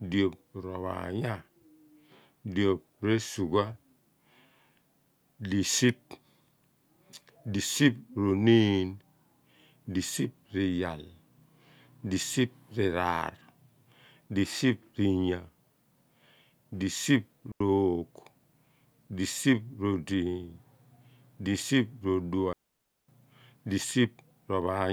ohaanya diop esugha disiph. disiph-roniin disiph-iyaal disiph iyaah disiph oogh disiph odiiny didih odual disiph ophaanya